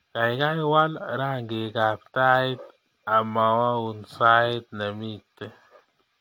Gaigai waal rangikab tait amwaun sait nemeti